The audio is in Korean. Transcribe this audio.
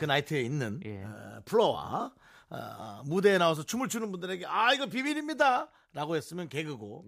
나이트에 있는 예. 어, 플로와 어, 무대에 나와서 춤을 추는 분들에게 아 이거 비밀입니다라고 했으면 개그고